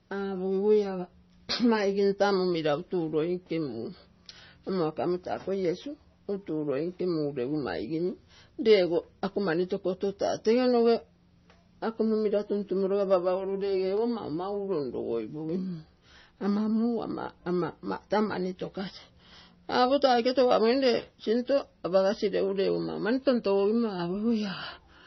Apogigui aga maigim taa muumira utuloige muu. Omo akamo taa iesu utuloige muu regu maigim ree ogo ako mani tokoto taa tege noge ako muumira anapagologu rege ogo maumaugu lonlogoipogi mm ama muu ama taa mani togasi. Apo taa aike tou apogim ree sinto apogas regu maumani tontogimo apogigu aga.